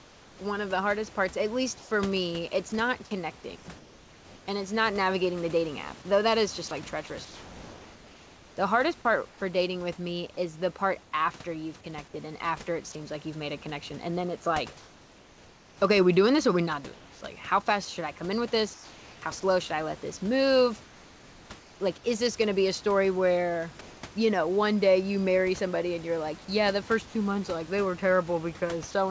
one of the hardest parts, at least for me, it's not connecting and it's not navigating the dating app, though that is just like treacherous and annoying. The hardest part for dating with me is the part after you've connected and after it seems like you've made a connection. And then it's like, okay, are we doing this or are we not doing this? Like, how fast should I come in with this? How slow should I let this move? Like, is this going to be a story where you know, one day you marry somebody and you're like, yeah, the first two months, like they were terrible because so